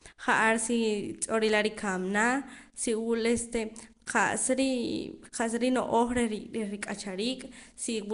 ja'ar si tz'oo' rilam si rikamana si wul este qa'sa rii qa'sa rino'ooj reh rik'achariik si wul